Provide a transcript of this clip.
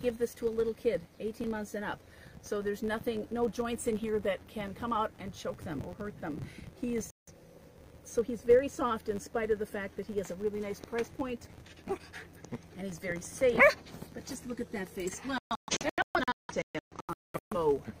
give this to a little kid, 18 months and up. So there's nothing, no joints in here that can come out and choke them or hurt them. He is, so he's very soft in spite of the fact that he has a really nice price point and he's very safe. But just look at that face. Well, that one's not for sale. Uh-uh. No.